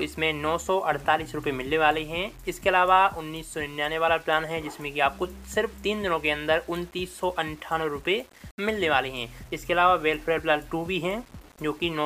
इसमें नौ सौ अड़तालीस रुपये मिलने वाले हैं इसके अलावा उन्नीस सौ निन्यानवे वाला प्लान है जिसमें कि आपको सिर्फ तीन दिनों के अंदर उनतीस सौ अंठानवे रुपये मिलने वाले हैं इसके अलावा वेलफेयर प्लान टू भी हैं जो कि नौ